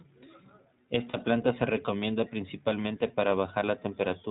Esta planta se recomienda principalmente para bajar la temperatura,